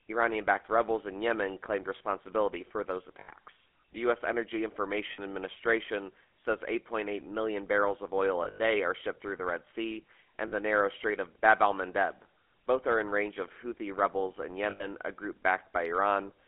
Iranian backed rebels in Yemen claimed responsibility for those attacks. The U.S. Energy Information Administration says 8.8 million barrels of oil a day are shipped through the Red Sea and the narrow strait of Bab al Mandeb. Both are in range of Houthi rebels in Yemen, a group backed by Iran,